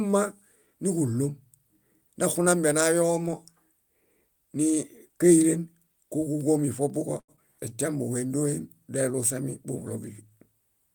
mma níġuɭuom náxunambenayomo nii káiren kóġuġomi ṗobuġo etiambuġo éndoem doelusemi buḃulo bíḃi.